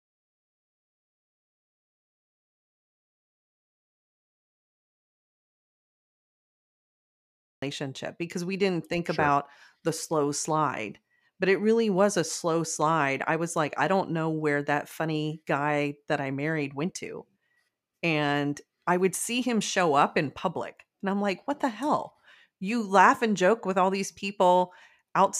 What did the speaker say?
relationship because we didn't think sure. about the slow slide but it really was a slow slide. I was like, I don't know where that funny guy that I married went to. And I would see him show up in public. And I'm like, what the hell? You laugh and joke with all these people outside